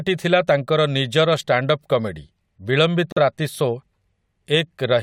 ଥିଲା ତାଙ୍କର ନିଜର ଷ୍ଟାଣ୍ଡ୍ଅପ୍ କମେଡି, ବିଳମ୍ବିତ ରାତି ଶୋ 'ଏକ୍